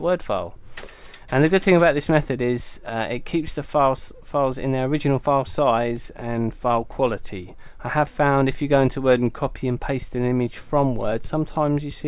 Word file. And the good thing about this method is uh, it keeps the files, files in their original file size and file quality. I have found if you go into Word and copy and paste an image from Word, sometimes you see